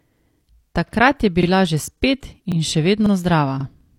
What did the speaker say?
Takrat je bila že spet in še vedno zdrava.